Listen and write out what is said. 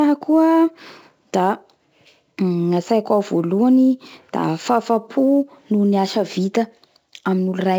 iaho o da gny tonga atsaiko ao voalohany ny olo manao soa ategna regny isaora akasitraha gnolo manao soa